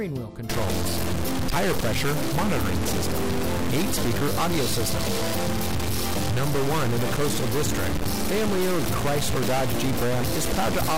Wheel Controls, Tire Pressure Monitoring System, 8 Speaker Audio System, number one in the coastal district, family owned Chrysler Dodge Jeep Ram is proud to